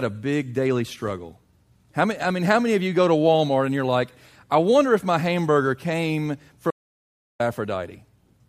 a big daily struggle? How many, I mean, how many of you go to Walmart and you're like, I wonder if my hamburger came from Aphrodite?